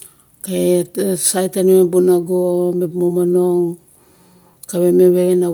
ok sait tanimu bu nago mu buk momonong kawe mu ma wexen a